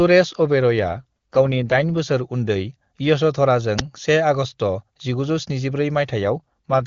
सुरेश ओबेरयआ गावनि दाइन बोसोर उन्दै यशोधराजों 1 आगस्ट' 1974 माइथायाव